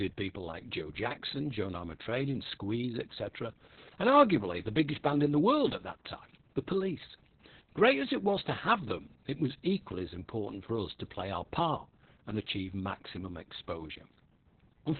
people like Joe Jackson, Joan Armatrading, Squeeze, etc., and arguably the biggest band in the world at that time, The Police. Great as it was to have them, it was equally as important for us to play our part and achieve maximum exposure. In